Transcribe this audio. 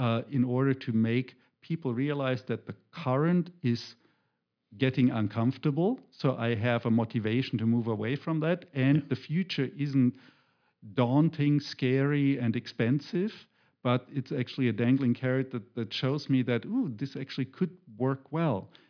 uh, in order to make people realize that the current is getting uncomfortable. So I have a motivation to move away from that. And yeah. the future isn't daunting, scary, and expensive, but it's actually a dangling carrot that, that shows me that, ooh, this actually could work well.